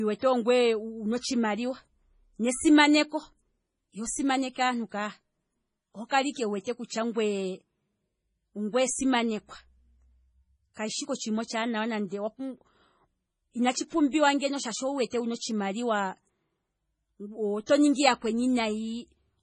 wiiwete ongweye wuna otshimaliwa nesimaneko iho simaneke aantu, oho kala ike wu wete ongweye simanekwa, katshishi ike otshiima otshaanawa nande, inatshi pumbiwa shaashi owiiwete wuna otshimaliwa oto ningi yakweni nayi